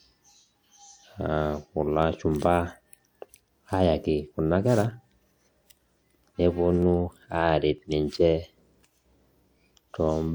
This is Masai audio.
kulo ashumba ayaki kuna kera neponu aret ninche tombaa